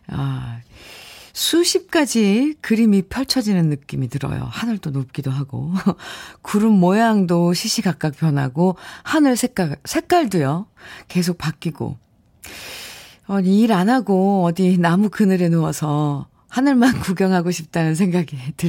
아 수십 가지 그림이 펼쳐지는 느낌이 들어요. 하늘도 높기도 하고 구름 모양도 시시각각 변하고 하늘 색깔 색깔도요. 계속 바뀌고 어, 일안 하고 어디 나무 그늘에 누워서 하늘만 구경하고 싶다는 생각이 들